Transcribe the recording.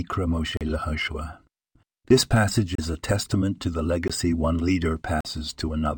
Moshe Lahashua. This passage is a testament to the legacy one leader passes to another.